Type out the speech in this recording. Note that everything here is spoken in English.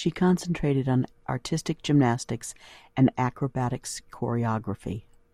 She concentrated on artistic gymnastics and acrobatics choreography.